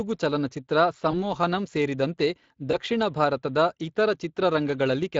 ಚಲನಚಿತ್ರ ಸಮ್ಮೋಹನಂ ಸೇರಿದಂತೆ ದಕ್ಷಿಣ ಭಾರತದ ಇತರ ಚಿತ್ರರಂಗಗಳಲ್ಲಿ